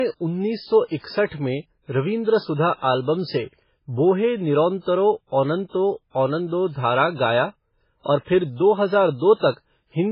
उन्नीस सौ इकसठ में रवीन्द्र सुधा एल्बम से 'बोहे निरन्तरो अनंत आनंदधारा' गाया और फिर दो हजार दो तक